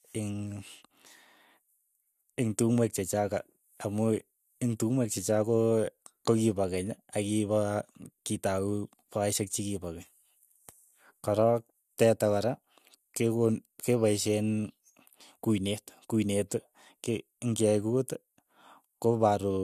eng' eng' tumwek che chook amu eng tumwek chechook ko- kokipo keny ak kipa kitau poishek che kipa keny, korok teta kora kekon kepaisheen kuinet, kuinet ke ng'ekuut koparuu